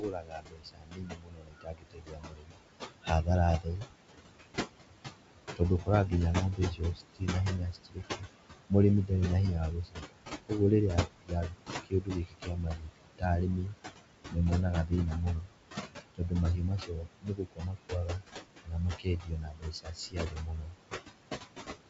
magũraga mbeca nini mũno ona itangĩteithia mũrĩmi, hathara theri. Tondũ ũkoraga nginya ng'ombe icio citirĩ na hinya, citirĩ kĩĩ, mũrĩmi ndarĩ na hinya wa kũcirera, koguo rĩrĩa kĩũndũ gĩkĩ kĩamaringa, ta arĩmi nĩ monaga thĩna mũno tondũ mahiũ macio nĩ gũkua makuaga kana makendio na mbeca cia thĩ mũno.